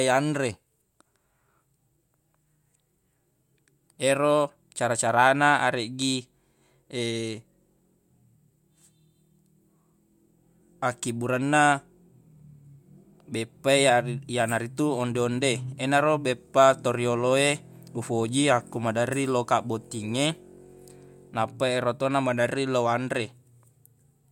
leiyanre ero cara-carana areggi akkibburenna beppa e yar- yanaritu onde-onde enaro beppa toriyolo e ufoji yakko maderri lo ka bottingnge nappa ero to na maderri lo wanre.